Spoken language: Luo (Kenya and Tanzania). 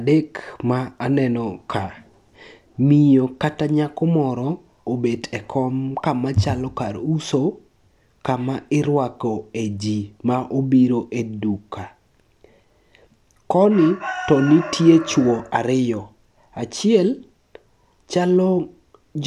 adek ma aneno ka, miyo kata nyako moro obet e kom kama chalo kar uso kama irwako e ji ma obiro e duka. Koni to nitie chwo ariyo, achiel chalo